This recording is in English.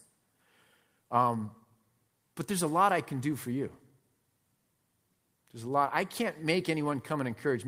Um, but there's a lot I can do for you. There's a lot. I can't make anyone come and encourage